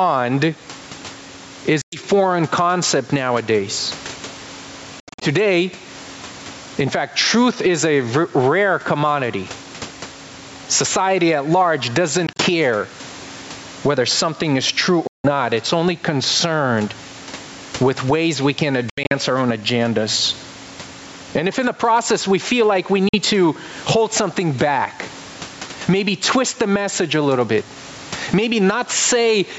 bond is foreign concept nowadays. Today, in fact, truth is a r- rare commodity. Society at large doesn't care whether something is true or not, it's only concerned with ways we can advance our own agendas. And if in the process we feel like we need to hold something back, maybe twist the message a little bit, maybe not say